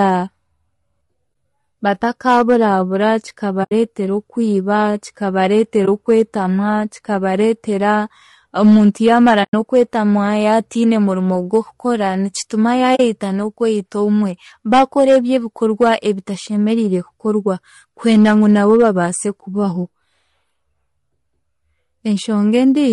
batakaaburaabura kikabareetera okwiba, kikabareetera okwetamwa, kikareetera omuntu yaamara n'okwetamwa yaatiine murimo gw'okukora nikituma yaayeita n'okweita yaayeita obumwe, baakora ebyo ebikorwa ebitashemeriire kukorwa kwenda ngu nabo baabaasa kubaho. Enshonga